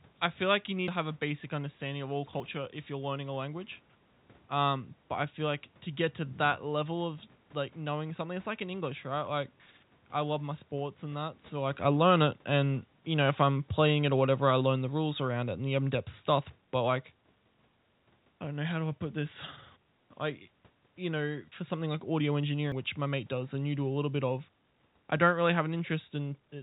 I feel like you need have a basic understanding of all culture if you're learning a language. Um, but I feel like to get to that level of like knowing something, it's like in English, right? Like I love my sports and that, so like I learn it, and you know if I'm playing it or whatever, I learn the rules around it and the in depth stuff. But like, I don't know how do I put this like you know for something like audio engineering which my mate does and you do a little bit of i don't really have an interest in it